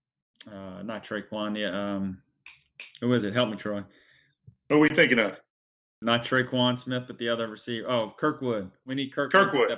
uh, not Tre'Quan. Yeah, um, who is it? Help me, Troy. Who are we thinking of? Not Tre'Quan Smith, but the other receiver. Oh, Kirkwood. We need Kirkwood, Kirkwood to step